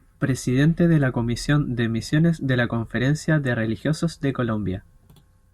Presidente de la Comisión de Misiones de la Conferencia de Religiosos de Colombia.